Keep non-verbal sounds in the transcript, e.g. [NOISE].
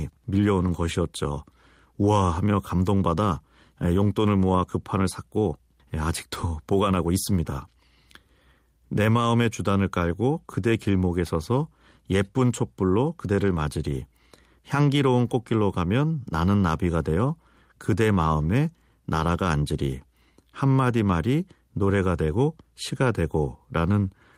밀려오는 것이었죠. 우와 하며 감동받아 예, 용돈을 모아 급 그 판을 샀고 예, 아직도 [LAUGHS] 보관하고 있습니다. 내 마음의 주단을 깔고 그대 길목에 서서 예쁜 촛불로 그대를 맞으리 향기로운 꽃길로 가면 나는 나비가 되어 그대 마음에 나라가 앉으리 한마디 말이 노래가 되고 시가 되고라는